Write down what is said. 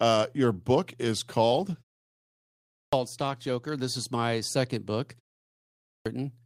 uh, your book is called? The called Stock Joker. This is my second book written,